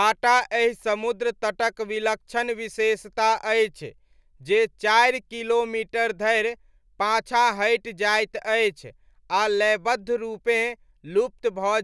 भाटा एहि समुद्र तटक विलक्षण विशेषता अछि जे चारि किमी धरि पाछाँ हटि जाइत अछि आ लयबद्ध रूपेँ लुप्त भऽ